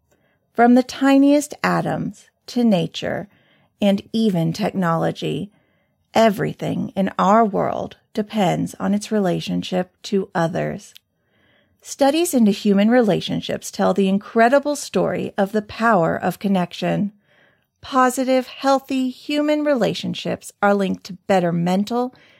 From the tiniest atoms to nature and even technology, everything in our world depends on its relationship to others. Studies into human relationships tell the incredible story of the power of connection. Positive, healthy human relationships are linked to better mental